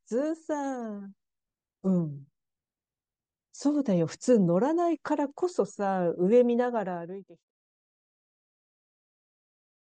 通さ、うん。そうだよ。普通乗らないからこそさ、上見ながら歩いて人にぶつかりながらごめんなさいしながらちゃんとし